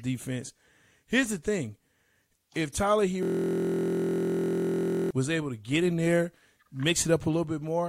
defense. Here's the thing. If Tyler Herro was able to get in there, mix it up a little bit more,